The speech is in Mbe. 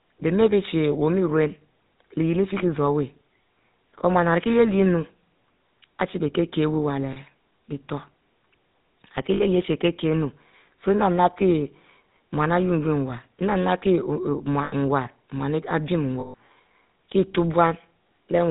Bie me ari bie chi wu om rumi iyich ifie zoro wu becou mu iyah rie kie lie-lie nu ari chie kie wu iwu lieh hour, emi kie lie-lie ari chie kie mu mu unun nwarri inpip-nap kie nou ibinn nwarr kie utub bon leh